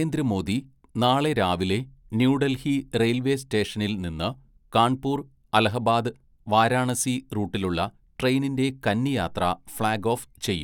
"നരേന്ദ്രമോദി നാളെ രാവിലെ ന്യൂഡല്‍ഹി റെയില്‍വേ സ്റ്റേഷനില്‍ നിന്ന് കാണ്‍പൂര്‍ അലഹബാദ് വാരാണസി റൂട്ടിലുള്ള ട്രെയിനിന്റെ കന്നിയാത്ര ഫ്‌ളാഗ് ഓഫ് ചെയ്യും.